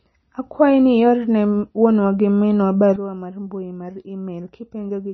akwayi ni iorne wuonwa gi minwa barua mar mbui mar email kipenjo gi